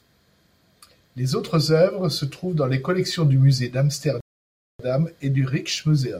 Les autres œuvres se trouvent dans les collections du Musée d'Amsterdam et du Rijksmuseum.